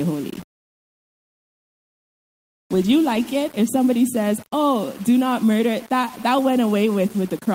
holy? Would you like it if somebody says, "Oh, do not murder." That that went away with with the